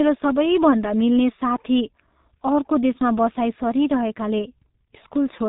मेरो सबैभन्दा मिल्ने साथी अर्को देशमा बसाइँ सरिरहेकाले स्कुल छोडे।